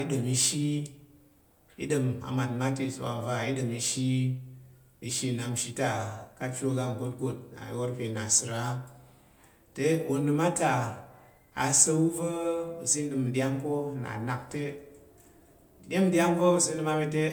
i ɗom ishi yi i ɗom amethematics wa nva i ɗom ishi yi ishi nnap nshi ta ka chu oga ngwotgwot nna mi wor pa̱ inasəra te unəm a ta uza̱ wa va̱ uzi nəm nɗyang ko nna nak te iya̱m va̱ uza̱ nəm mi te